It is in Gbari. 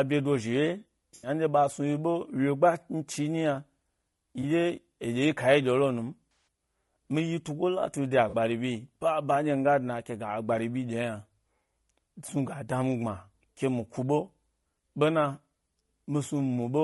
ɗye do zhi ye nɗye ɓa snuyi ɓe wye gban chi nyi yna yi ɗye eɗye yi ka ye ɗye lo num, mi yi tugo latu de agbari ɓyi, baba ndye miga dna keg a gbari ɓye ɗye yna snuga damigbma ke mi kuɓe, ɓena mi snu mi muɓe,